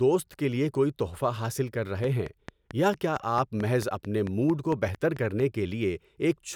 دوست کے لیے کوئی تحفہ حاصل کر رہے ہیں، یا کیا آپ محض اپنے موڈ کو بہتر کرنے کے لیے ایک